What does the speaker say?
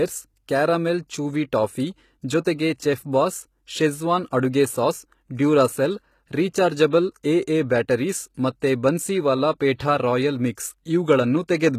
Caramel chewy toffee, ಜೊತೆಗೆ Chefboss, Schezwan ಅಡುಗೆ sauce, Duracell, rechargeable AA batteries, ಮತ್ತೆ Bansiwala petha royal mix ಇವ್ಗಳನ್ನೂ ತೆಗೆದ್ಬಿಡು.